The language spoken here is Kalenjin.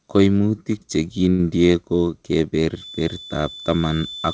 Koimutik chekigindie ko keberbertab taman ok mut